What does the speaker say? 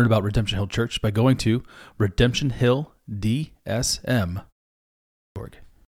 about Redemption Hill Church by going to redemptionhilldsm.org.